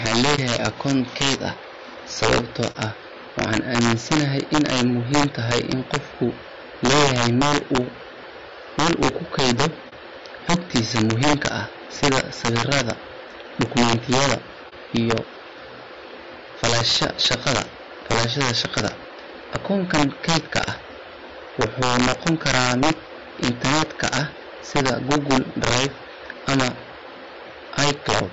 waxaan leeyahay akoonto kayd ah sababtoo ah waxaan aaminsanahay in ay muhiim tahay in qofku leeyahay meel uu ku kaydiyo xogtiisa muhiimka ah sida sawirrada, dukumiintiyada, iyo faylasha shaqada. Akoonkan kaydka ah wuxuu noqon karaa mid internetka ah sida Google Drive ama iCloud